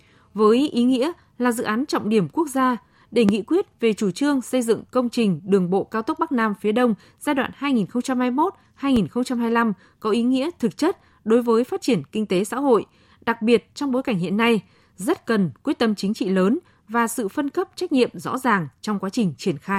Với ý nghĩa là dự án trọng điểm quốc gia để nghị quyết về chủ trương xây dựng công trình đường bộ cao tốc Bắc Nam phía Đông giai đoạn 2021-2025 có ý nghĩa thực chất đối với phát triển kinh tế xã hội, đặc biệt trong bối cảnh hiện nay, rất cần quyết tâm chính trị lớn và sự phân cấp trách nhiệm rõ ràng trong quá trình triển khai.